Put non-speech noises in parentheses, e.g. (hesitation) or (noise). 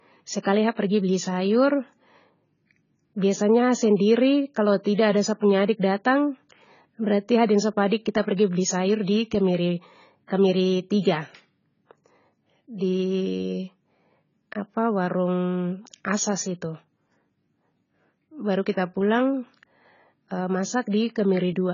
sekali ha pergi beli sayur, biasanya a sendiri kalo tidak ada sa punya adik datang, berarti ha deng sa pu adik kita pergi sayur di kemiri-kemiri tiga, di (hesitation) warung, asa situ. Baru kita pulang (hesitation) masak di kemiri dua